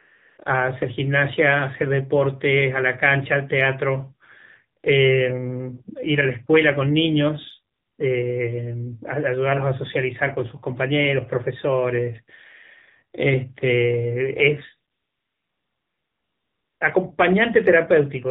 a hacer gimnasia, a hacer deporte, a la cancha, al teatro, eh, ir a la escuela con niños. eh, a- ayudarlos a socializar con sus compañeros, profesores. Este, es acompañante terapéutico,